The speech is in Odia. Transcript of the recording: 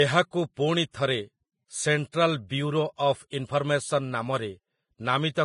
ଏହାକୁ ପୁଣି ଥରେ ସେଣ୍ଟ୍ରାଲ୍ ବ୍ୟୁରୋ ଅଫ୍ ଇନ୍‌ଫର୍‌ମେସନ୍ ନାମରେ ନାମିତ